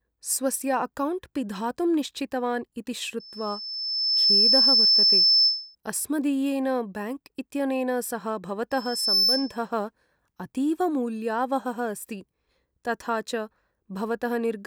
स्वस्य अकौण्ट् पिधातुं निश्चितवान् इति श्रुत्वा खेदः वर्तते। अस्मदीयेन बैङ्क् इत्यनेन सह भवतः सम्बन्धः अतीव मूल्यावहः अस्ति, तथा च भवतः